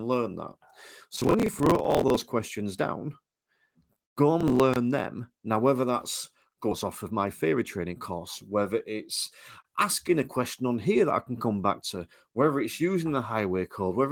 learn that. So when you've wrote all those questions down, go and learn them. Now, whether that's going off of my theory training course, whether it's asking a question on here that I can come back to, whether it's using the highway code, whether